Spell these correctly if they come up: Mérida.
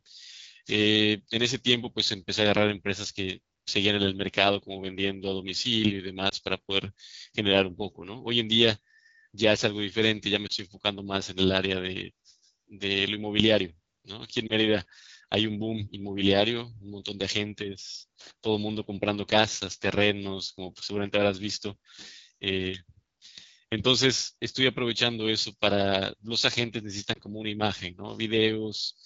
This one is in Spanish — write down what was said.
Eh, en ese tiempo, pues empecé a agarrar empresas que seguían en el mercado, como vendiendo a domicilio y demás, para poder generar un poco, ¿no? Hoy en día ya es algo diferente, ya me estoy enfocando más en el área de, de lo inmobiliario, ¿no? Aquí en Mérida hay un boom inmobiliario, un montón de agentes, todo el mundo comprando casas, terrenos, como pues, seguramente habrás visto. Eh, entonces, estoy aprovechando eso para los agentes necesitan como una imagen, ¿no? Videos,